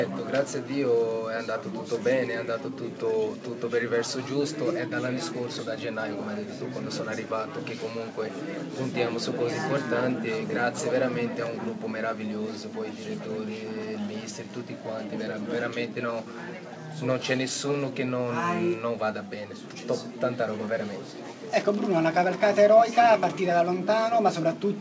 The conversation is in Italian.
certo, grazie a Dio è andato tutto bene, è andato tutto, tutto, per il verso giusto, è dall'anno scorso, da gennaio come hai detto tu, quando sono arrivato, che comunque puntiamo su cose importanti grazie veramente a un gruppo meraviglioso, voi direttori, mister, tutti quanti, veramente no, non c'è nessuno che non, non vada bene, Top, tanta roba veramente. Ecco Bruno, una cavalcata eroica a partire da lontano ma soprattutto